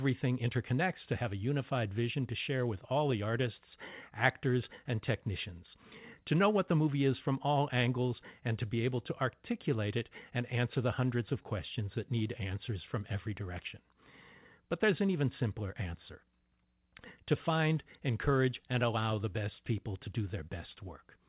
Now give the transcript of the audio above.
everything interconnects, to have a unified vision to share with all the artists, actors, and technicians, to know what the movie is from all angles, and to be able to articulate it and answer the hundreds of questions that need answers from every direction. But there's an even simpler answer to find, encourage, and allow the best people to do their best work.